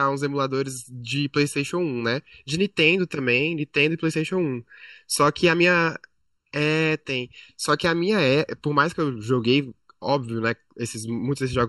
uns emuladores de PlayStation 1, né? De Nintendo também, Nintendo e PlayStation 1. Só que a minha, é, tem. Só que a minha é, por mais que eu joguei, óbvio, né, esses muitos desses jogos